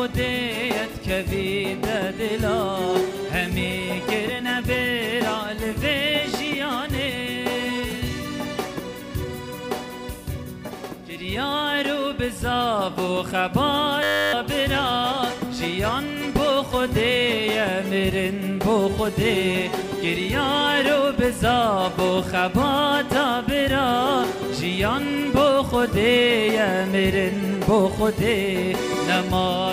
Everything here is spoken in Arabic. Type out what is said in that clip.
خديت كفيتا دلا همي كرنا برا لبيجياني یارو بزاب و خبا تا برا جیان بو خوده امرن بو خوده گریارو بزاب و خبا تا برا جیان بو خوده امرن بو خوده